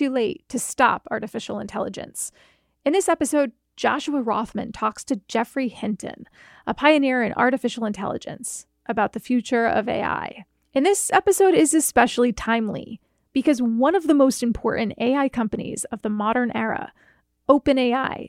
Late to Stop Artificial Intelligence. In this episode, Joshua Rothman talks to Geoffrey Hinton, a pioneer in artificial intelligence, about the future of AI. And this episode is especially timely because one of the most important AI companies of the modern era OpenAI